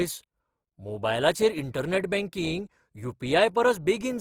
मोबायलचेर internet banking U. P. आय.परसय बेगीन